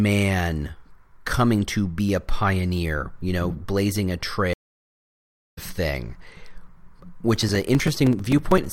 man coming to be a pioneer, you know, blazing a trail thing which is an interesting viewpoint.